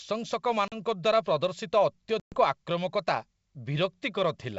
ପ୍ରଶଂସକମାନଙ୍କ ଦ୍ୱାରା ପ୍ରଦର୍ଶିତ ଅତ୍ୟଧିକ ଆକ୍ରାମକତା ବିରକ୍ତିକର ଥିଲା।